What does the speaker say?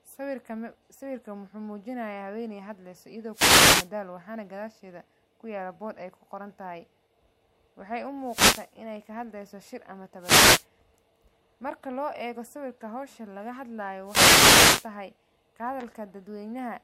Sawirkan wuxuu mujinaya haweney hadleyso iyada oo kusugan madama waxana gadasheda kuyala boq ee ku qorontahay waxee u muqataa in ee kahadleyso shir, marka ee muqato hosha laga hadlayo waxee u badantahay kahadalka dad weynaha